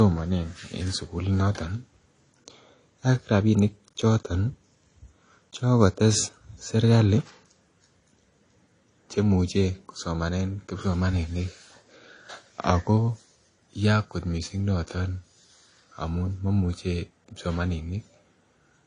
cheikisomanen en sugulit oron ih , ak rabinik choton chelates serkali cheimuche kosomanen kipsomaninik Ako ya kot missing noton maimuche kipsomaninik